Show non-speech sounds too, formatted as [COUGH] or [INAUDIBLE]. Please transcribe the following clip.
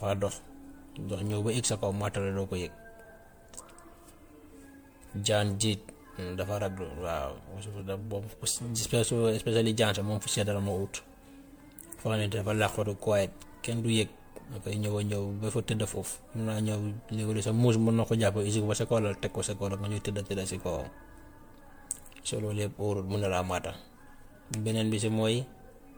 dafaa dox [NOISE] mu dox ñëw ba éeg sa kaw màt la doo ko yëg. [NOISE] Jaan, jiit dafa rablu waaw, [HESITATION] specially jaan moom fu sedd la ma ut [NOISE] fa lay daf fa laqatu waaye kenn du yëg, da koy ñëw a ñëw ba fa tëdd foofu, mun naa ñëw, ñëw sa muus mun na ko jàpp egg si ba sa kaw lal teg ko sa kaw lal nga ñëw tëdda tëdda si kawam. [NOISE] So loolu lépp wóorul mun na laa màtta. [NOISE] beneen bi si mooy